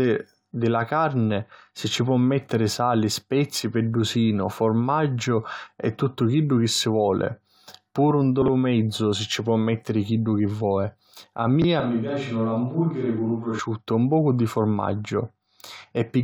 di la carni, si ci po mèttiri sali, spezi, pitrusinu, furmaggiu e tuttu chiddu chi si voli. Puru nta lu menzu ci po mèttiri chiddu chi voi. A mia mi piàcinu l'ambùrghiri cu lu prosciuttu e un pocu di furmaggiu. E pi